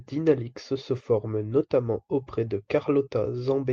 Dynalix se forme notamment auprès de Carlotta Zambelli.